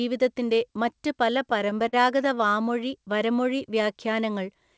ജീവിതത്തിന്റെ മറ്റ് പല പരമ്പരാഗത വാമൊഴി, വരമൊഴി വ്യാഖ്യാനങ്ങള്‍